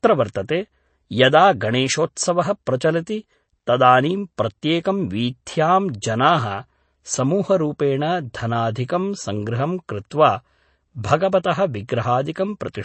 वर्तते यदा गणेशोत्सवः प्रचलति तदानीं प्रत्येकं वीथ्यां जनाः समूहरूपेण धनादिकं संग्रहं कृत्वा भगवतः विग्रहादिकं